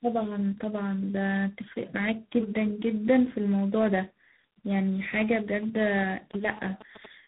طبعا طبعا ده انا اتفق معاك جدا جدا في الموضوع ده يعني حاجة بجد لأ